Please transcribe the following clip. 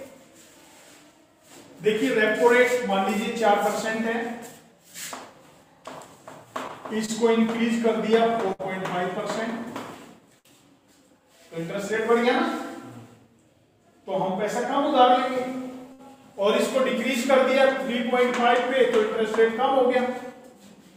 देखिए repo rate मान लीजिए चार परसेंट है इसको इंक्रीज कर दिया 4.5 परसेंट तो इंटरेस्ट रेट बढ़ गया ना तो हम पैसा कम उधार लेंगे और इसको डिक्रीज कर दिया 3.5 पे तो इंटरेस्ट रेट कम हो गया